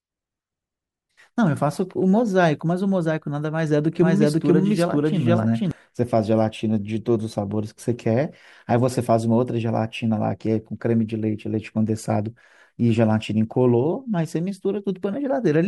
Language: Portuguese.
Não, eu faço o mosaico, mas o mosaico nada mais é do que uma mistura de gelatinas, né? Você faz gelatina de todos os sabores que você quer, aí você faz uma outra gelatina lá, que é com creme de leite, leite condensado e gelatina incolor, mas você mistura tudo põe na geladeira. Ali